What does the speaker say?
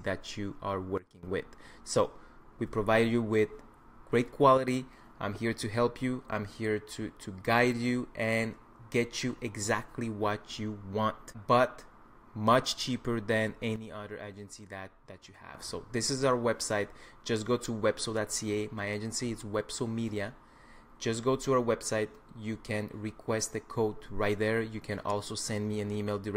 that you are working with. So we provide you with great quality. I'm here to help you. I'm here to, to guide you and get you exactly what you want, but much cheaper than any other agency that, that you have. So this is our website. Just go to webso.ca. My agency is Webso Media just go to our website you can request the code right there you can also send me an email